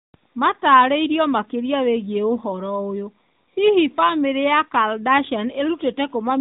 Mataarerio makĩria wĩgiĩ ũhoro ũyũ . Hihi famĩrĩ ya Kardashian ĩrutĩte kũ